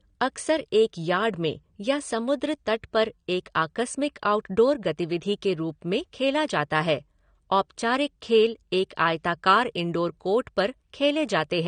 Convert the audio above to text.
अक्सर एक यार्ड में या समुद्र तट पर एक आकस्मिक आउटडोर गतिविधि के रूप में खेला जाता है, औपचारिक खेल एक आयताकार इनडोर कोर्ट पर खेले जाते